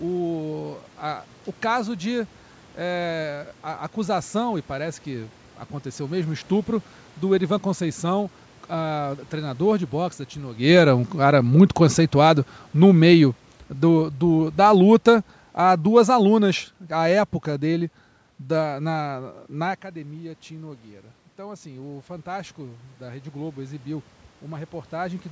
o, a, o caso de é, a, acusação, e parece que aconteceu mesmo, estupro, do Erivan Conceição, a, ah, treinador de boxe da Tinogueira, um cara muito conceituado no meio do, do da luta, a duas alunas, à época dele, da, na, na academia Tim Nogueira. Então, assim, o Fantástico da Rede Globo exibiu uma reportagem que